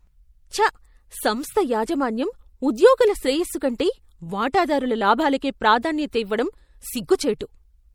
ఛ! సంస్థ యాజమాన్యం ఉద్యోగుల శ్రేయస్సు కంటే వాటాదారుల లాభాలకే ప్రాధాన్యత ఇవ్వడం సిగ్గు చేటు.